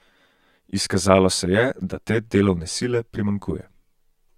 Izkazalo se je, da te delovne sile primanjkuje.